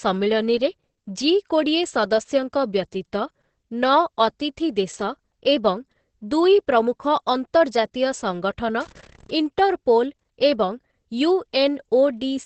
ସମ୍ମିଳନୀରେ ଜି କୋଡ଼ିଏ ସଦସ୍ୟଙ୍କ ବ୍ୟତୀତ, ନଅ ଅତିଥି ଦେଶ ଏବଂ ଦୁଇ ପ୍ରମୁଖ ଅନ୍ତର୍ଜାତୀୟ ସଂଗଠନ, ଇଣ୍ଟରପୋଲ୍ ଏବଂ ୟୁଏନ୍ଓଡିସି